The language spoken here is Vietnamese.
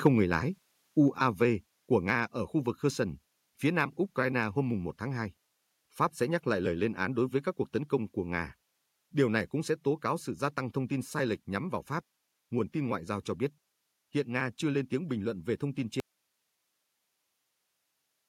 không người lái UAV của Nga ở khu vực Kherson, phía nam Ukraine hôm 1 tháng 2. Pháp sẽ nhắc lại lời lên án đối với các cuộc tấn công của Nga. Điều này cũng sẽ tố cáo sự gia tăng thông tin sai lệch nhắm vào Pháp, nguồn tin ngoại giao cho biết. Hiện Nga chưa lên tiếng bình luận về thông tin trên. Ukraine